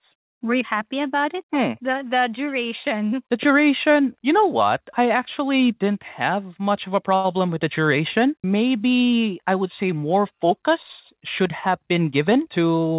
Were you happy about it? Hmm. The the duration. The duration. You know what? I actually didn't have much of a problem with the duration. Maybe I would say more focus should have been given to